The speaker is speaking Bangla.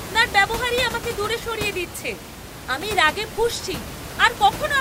আপনার ব্যবহারই আমাকে দূরে সরিয়ে দিচ্ছে। আমি রাগে ফুঁসছি আর কখনো